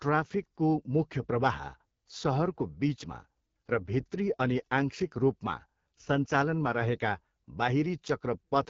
ट्राफिकको मुख्य प्रवाह सहरको बिचमा र भित्री अनि आंशिक रूपमा सञ्चालनमा रहेका बाहिरी चक्रपथहरू